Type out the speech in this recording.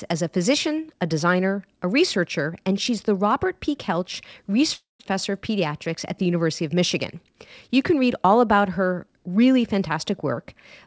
as a physician, a designer, a researcher, and she's the Robert P. Kelch Research Professor of Pediatrics at the University of Michigan. You can read all about her really fantastic work